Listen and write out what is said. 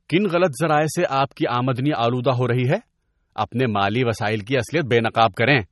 کن غلط ذرائع سے آپ کی آمدنی آلودہ ہو رہی ہے؟ اپنے مالی وسائل کی اصلیت بے نقاب کریں۔